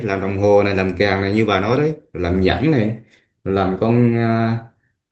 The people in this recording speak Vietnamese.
làm đồng hồ này làm càng này như bà nói đấy làm nhẫn này làm con à,